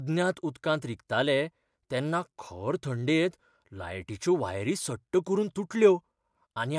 अज्ञात उदकांत रिगताले तेन्ना खर थंडेंत लायटीच्यो वायरी सट्ट करून तुटल्यो आनी